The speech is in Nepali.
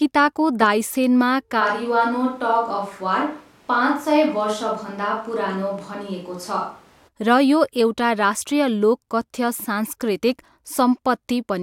अकिताको दाइसेनमा कारिवानो टग अफ वार, पाँच सय वर्षभन्दा पुरानो भनिएको छ र यो एउटा राष्ट्रिय लोककथ्य सांस्कृतिक सम्पत्ति